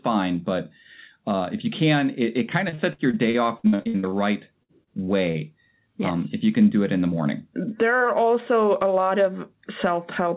fine. But uh, if you can, it, it kind of sets your day off in the in the right way. Um, yes. Um, if you can do it in the morning. There are also a lot of self help